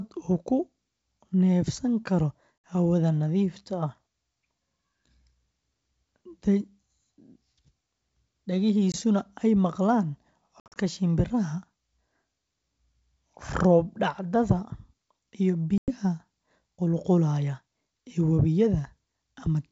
uu ku neefsan karo hawada nadiifta ah, dhagihiisuna ay maqlaan codka shimbiraha, roob-dhacda, iyo biyaha qulqulaya ee webiyada ama